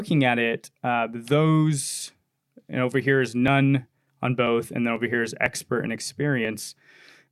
looking at it, uh, those, and over here is none on both, and then over here is expert and experience.